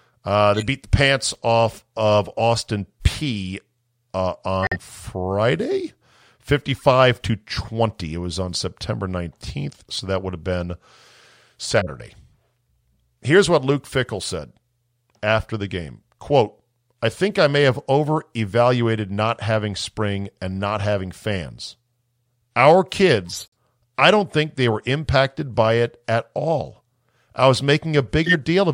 Uh, they beat the pants off of Austin Peay uh, on Friday. 55 to 20. It was on September 19th, so that would have been Saturday. Here's what Luke Fickell said after the game. Quote, I think I may have over evaluated not having spring and not having fans. Our kids, I don't think they were impacted by it at all. I was making a bigger deal of